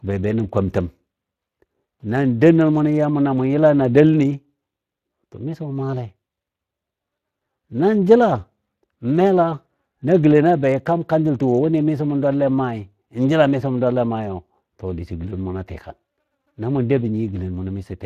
bebe nən komtəm nan dou nəl mʊnɔ ya mʊ na mɔ yəla na delənɨ miso maalɛ, nan jəla n mela na gələ be kaam kanjəltə wo wʊni misɔ mʊn dwallɛ n maai, n jəla miso mʊ dwalle n maai diso gəlen mʊnɔ tɨkan. Na mɔ doubɔ nyi gələn mʊnɔ misɔ